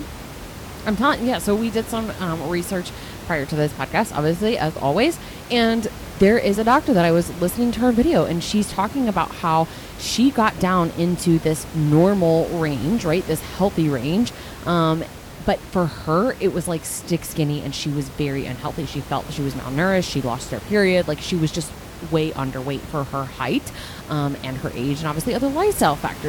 I'm telling yeah, so we did some um, research prior to this podcast, obviously, as always. And there is a doctor that I was listening to her video, and she's talking about how she got down into this normal range, right? This healthy range. Um, but for her, it was like stick skinny, and she was very unhealthy. She felt she was malnourished. She lost her period. Like she was just way underweight for her height um, and her age, and obviously other lifestyle factors.